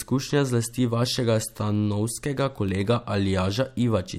izkušnja zlasti vašega stanovskega kolega Aljaža Ivačiča.